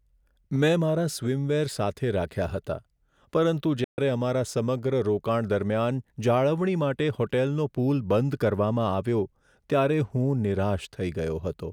મેં મારા સ્વિમવેર સાથે રાખ્યા હતા પરંતુ જ્યારે અમારા સમગ્ર રોકાણ દરમિયાન જાળવણી માટે હોટલનો પૂલ બંધ કરવામાં આવ્યો, ત્યારે હું નિરાશ થઈ ગયો હતો.